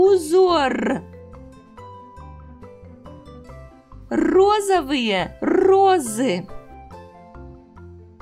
узор розовые розы.